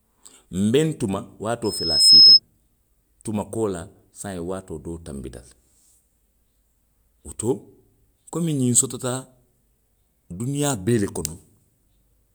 nbe ntuma, waatoo fele a siita. tuma koolaa, saayiŋ waatoo doo tanbita le. Woto. komi ňiŋ sotota duniyaa bee le kono.